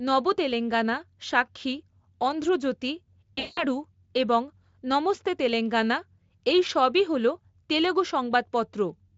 নব তেলেঙ্গানা, সাক্ষী, অন্ধ্র জ্যোতি, এনাড়ু এবং নমস্তে তেলেঙ্গানা, এই সবই হল তেলুগু সংবাদপত্র।